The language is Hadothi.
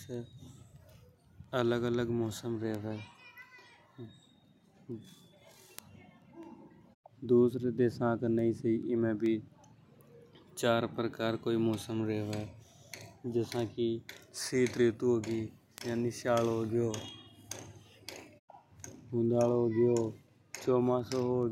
से अलग अलग मौसम रेवे। दूसरा देशना की तरह ही या भी चार प्रकार को मौसम रेवे। जसा की शीत ऋतु होगी, श्याला, उंडाला, होगया चौमासो